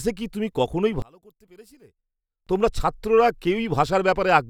কি তুমি কখনোই ভালো করতে পেরেছিলে? তোমরা ছাত্ররা কেউই ভাষার ব্যাপারে